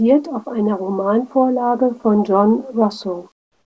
auf einer Romanvorlage von John Russo.